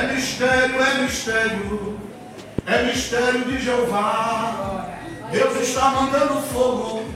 É mistério, é mistério, é mistério de Jeová. Deus está mandando fogo